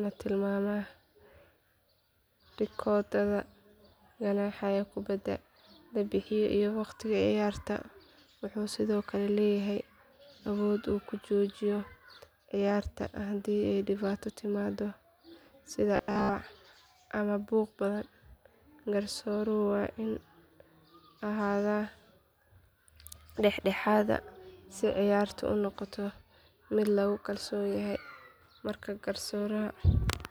tilmaamaa rikoodhada ganaaxyada kubbadda la bixiyo iyo waqtiga ciyaarta wuxuu sidoo kale leeyahay awood uu ku joojiyo ciyaarta haddii ay dhibaato timaaddo sida dhaawac ama buuq badan garsooruhu waa inuu ahaadaa dhexdhexaad si ciyaartu u noqoto mid lagu kalsoon yahay marka garsooraha